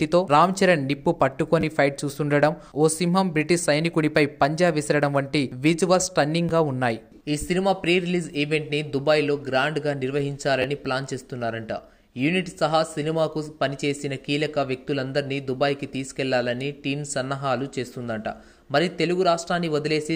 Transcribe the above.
నీటితో రామ్ చరణ్ నిప్పు పట్టుకొని ఫైట్ చూస్తుండడం ఓ సింహం బ్రిటిష్ సైనికుడిపై పంజా విసరడం వంటి విజువల్ స్టన్నింగ్గా ఉన్నాయి ఈ సినిమా ప్రీ రిలీజ్ ఈవెంట్ని దుబాయ్లో గ్రాండ్గా నిర్వహించాలని ప్లాన్ చేస్తున్నారంట యూనిట్ సహా సినిమాకు పనిచేసిన కీలక వ్యక్తులందరినీ దుబాయ్కి తీసుకెళ్లాలని టీమ్ సన్నాహాలు చేస్తుందంట మరి తెలుగు రాష్ట్రాన్ని వదిలేసి